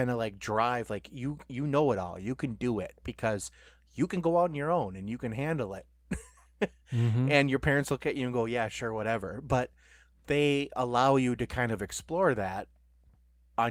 of like drive like you you know it all you can do it because you can go out on your own and you can handle it mm-hmm. and your parents look at you and go yeah sure whatever but they allow you to kind of explore that on